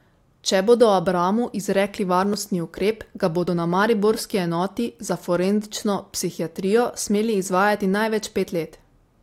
Če bodo Abramu izrekli varnostni ukrep, ga bodo na mariborski enoti za forenzično psihiatrijo smeli izvajati največ pet let.